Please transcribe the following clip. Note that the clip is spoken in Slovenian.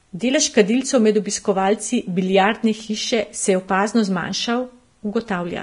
Delež kadilcev med obiskovalci Biljardne hiše se je opazno zmanjšal, ugotavlja.